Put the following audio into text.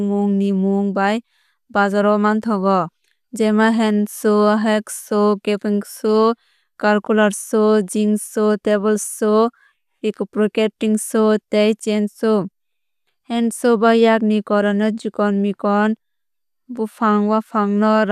rajakmung ni mung bai bazar o manthogo jemon hand saw hacksaw coping saw circular saw jig saw table saw reciprocating saw tei chain saw. Hand saw ba yakni korat no chikon mikon bwfanf wafang no